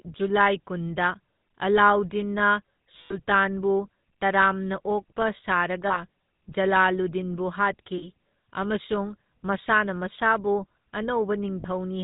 July ꯀꯨꯟꯗ, ꯑꯂꯥꯎꯗꯤꯟꯅ ꯁꯨꯜꯇꯥꯟꯕꯨ ꯇꯔꯥꯝꯅ ꯑꯣꯛꯄ ꯁꯥꯔꯥꯒ ꯖꯂꯥꯂꯨꯗꯗꯤꯟꯕꯨ ꯍꯥꯠꯈꯤ, ꯑꯃꯁꯨꯡ ꯃꯁꯥꯅ ꯃꯁꯥꯕꯨ ꯑꯅꯧꯕ ꯅꯤꯡꯊꯧꯅꯤ